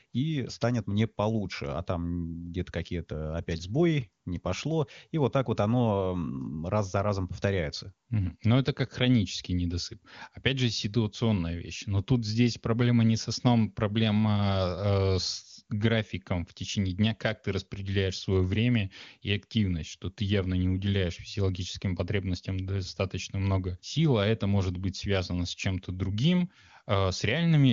и станет мне получше. А там где-то какие-то опять сбои, не пошло. И вот так вот оно раз за разом повторяется. Угу. Но это как хронический недосып. Опять же, ситуационная вещь. Но тут здесь проблема не со сном, проблема э, с графиком в течение дня, как ты распределяешь свое время и активность, что ты явно не уделяешь физиологическим потребностям достаточно много сил, а это может быть связано с чем-то другим, э, с реальными